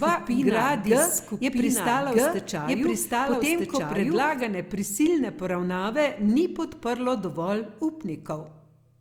Gradis Skupina G je pristala v stečaju, potem ko predlagane prisilne poravnave ni podprlo dovolj upnikov.